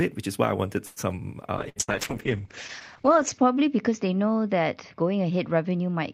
bit, which is why I wanted some uh, insight from him. Well, it's probably because they know that going ahead revenue might